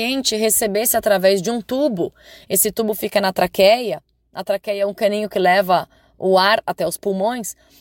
recebesse através de um tubo. Esse tubo fica na traqueia. A traqueia é um caninho que leva o ar até os pulmões.